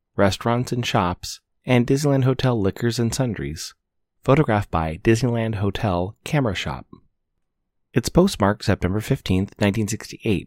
restaurants and shops, and Disneyland Hotel liquors and sundries. Photographed by Disneyland Hotel Camera Shop. It's postmarked September 15, 1968,